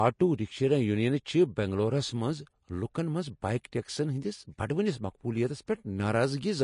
auto rickshaw یونینہٕ چھےٚ بنگلوٗروٗہس منٛز لکن منٛز بایک ٹیکسین ہنٛدِس بڑوٕنِس مقبولیتس پیٹھ ناراضگی